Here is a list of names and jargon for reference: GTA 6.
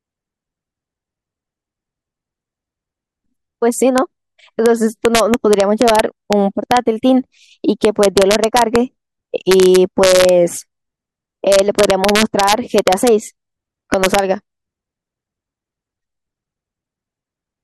pues sí, ¿no? Entonces, pues, no, nos podríamos llevar un portátil, tin y que pues Dios lo recargue y pues eh, le podríamos mostrar GTA seis cuando salga.